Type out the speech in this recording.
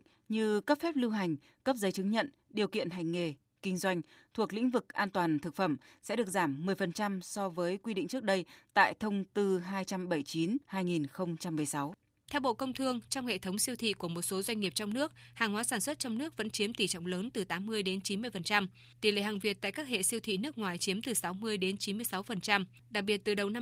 như cấp phép lưu hành, cấp giấy chứng nhận, điều kiện hành nghề, kinh doanh thuộc lĩnh vực an toàn thực phẩm sẽ được giảm 10% so với quy định trước đây tại Thông tư 279-2016. Theo Bộ Công Thương, trong hệ thống siêu thị của một số doanh nghiệp trong nước, hàng hóa sản xuất trong nước vẫn chiếm tỷ trọng lớn từ 80 đến 90%. Tỷ lệ hàng Việt tại các hệ siêu thị nước ngoài chiếm từ 60 đến 96%. Đặc biệt từ đầu năm